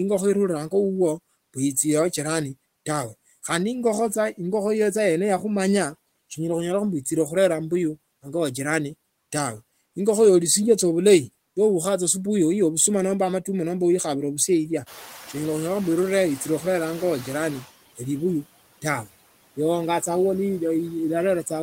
ingokho irule ingo mumwo ichiye wa jirani taa khandi ne ingokho ingokho yene yakhumanya sa nyala kunyola ichiye khurela amabuyu we jirani tawe. Ingokho wolisia sa bulayo nobukha sa asubuhi uile busuma nomba amatuma nomba uikhabile sya enyala khulia soonyala khulora inule ichie khunela ango wajirani libuyu tawe. Iyongaa saa abundu ilalsa sa